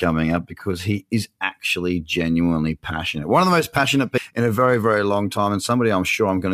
coming up because he is actually genuinely passionate. One of the most passionate in a very, very long time, and somebody I'm sure I'm going